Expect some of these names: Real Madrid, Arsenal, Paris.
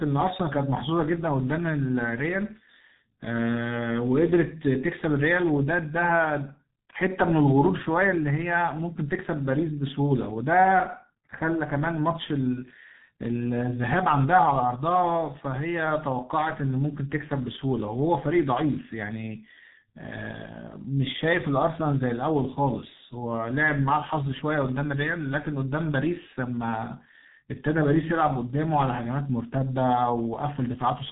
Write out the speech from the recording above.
ان ارسنال كانت محظوظه جدا قدام الريال آه وقدرت تكسب الريال وده اداها حته من الغرور شويه اللي هي ممكن تكسب باريس بسهوله وده خلى كمان ماتش الذهاب عندها على أرضها فهي توقعت إن ممكن تكسب بسهولة وهو فريق ضعيف يعني آه، مش شايف الأرسنال زي الأول خالص هو لعب معاه الحظ شوية قدام الريال لكن قدام باريس لما ابتدى باريس يلعب قدامه على هجمات مرتدة وقفل دفاعاته